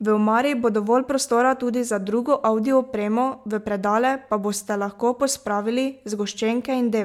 V omari bo dovolj prostora tudi za drugo avdio opremo, v predale pa boste lahko pospravili zgoščenke in